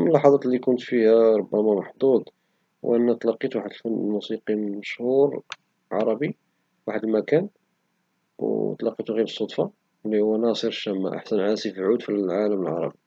اللحظات لي كنت فيها محضوض هو أنني تلقيت واحد الفنان موسيقي مشهور عربي فواحد المكان وتلقيتو غير بالصدفة ولي هو ناصر الشما أحسن عازف عود في العالم العربي